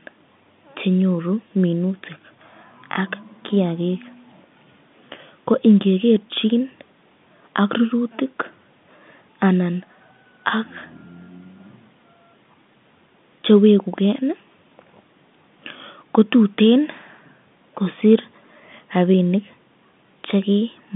chenyoru minutik ak kiakik, ko ingegerchin ak rurutik anan ak chewekeken kotuten kosir rapinik chekimanda